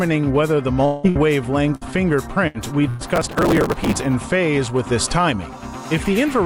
whether the multi-wavelength fingerprint we discussed earlier repeats in phase with this timing. If the infrared